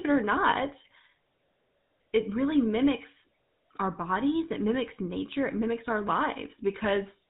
it or not, it really mimics our bodies, it mimics nature, it mimics our lives because